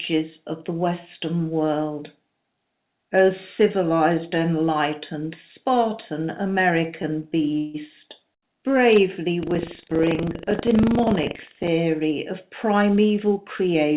edges of the Western world, O civilized, enlightened, Spartan, American beast, bravely whispering a demonic theory of primeval creation